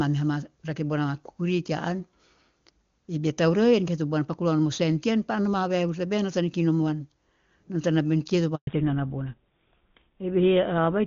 nake bona kukuri tea aan. Ei bea tauravi ean kahi paku nao nom o sigu tean, pa roma vaevuru tabee pa nata vaevuru no maan ean e tee a too vahito nana bona evehe a aba vai